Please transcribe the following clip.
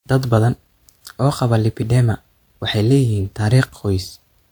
Dad badan oo qaba lipedema waxay leeyihiin taariikh qoys